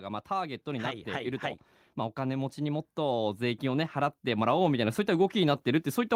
がまあターゲットになっていると、まあ、お金持ちにもっと税金をね、払ってもらおうみたいな、そういった動きになってるって、そういったお